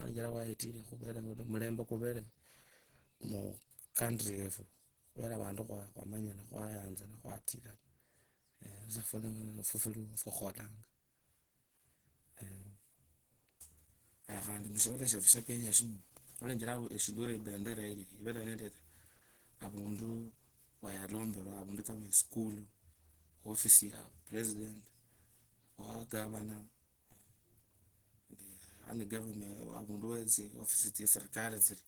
Noloa white, mmm, mulembe kuvere mucountry yefu. Khuvere vantu khwanyanzana khwatirana, ayaa khandi mushwala shefu shakenya shinu, nolechera wayalomperawa, office, ya presideri ya governor, ama tsiu- office tsa serekali tsiri